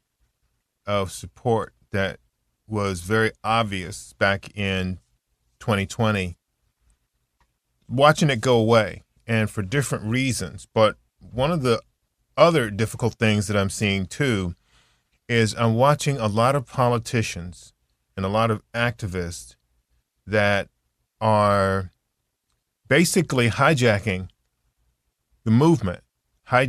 of support that was very obvious back in 2020 watching it go away and for different reasons. But one of the other difficult things that I'm seeing too is I'm watching a lot of politicians and a lot of activists that are basically hijacking the movement,